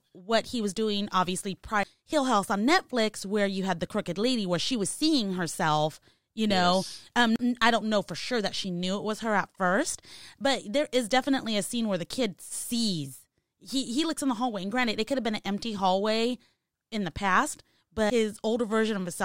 what he was doing obviously prior hill house on netflix where you had the crooked lady where she was seeing herself you know yes. um i don't know for sure that she knew it was her at first but there is definitely a scene where the kid sees he he looks in the hallway and granted it could have been an empty hallway in the past but his older version of himself